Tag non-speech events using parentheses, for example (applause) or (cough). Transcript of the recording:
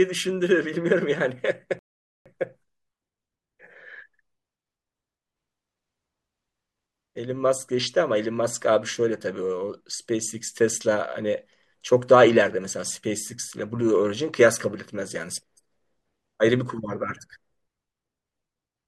düşündü. Bilmiyorum yani. (laughs) Elon Musk geçti ama Elon Musk abi şöyle tabii o SpaceX, Tesla hani çok daha ileride mesela SpaceX ile Blue Origin kıyas kabul etmez yani. Ayrı bir kulvarda artık.